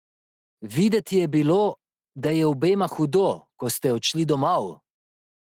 Videti je bilo, da je obema hudo, ko ste odšli domov?